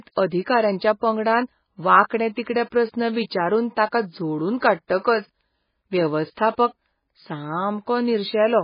अधिकाऱ्यांच्या पंगडान वांकडे तिकडे प्रस्न विचारून ताका झोडून काडटकच वेवस्थापक सामको निरशेलो.